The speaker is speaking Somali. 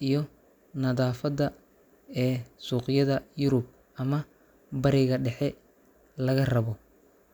iyo nadaafadda ee suuqyada Yurub ama Bariga Dhexe laga rabo.